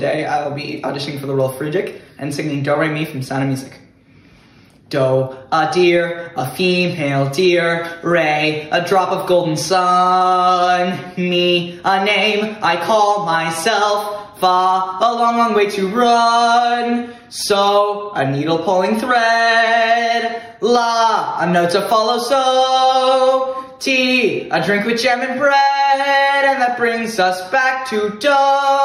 today I will be auditioning for the role of Friedrich and singing Do Re Mi from Sound of Music. Do, a deer, a female deer, Ray, a drop of golden sun, me, a name I call myself, Fa, a long, long way to run, So, a needle pulling thread, La, a note to follow, So, tea, a drink with jam and bread, and that brings us back to dough,